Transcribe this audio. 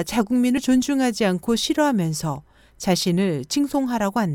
자국민을 존중하지 않고 싫어하면서 자신을 칭송하라고